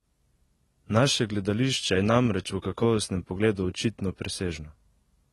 Naše gledališče je namreč v kakovostnem pogledu očitno presežno!